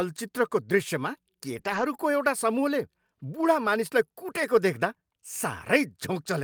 चलचित्रको दृष्यमा केटाहरूको एउटा समूहले बुढा मानिसलाई कुटेको देख्दा साह्रै झोँक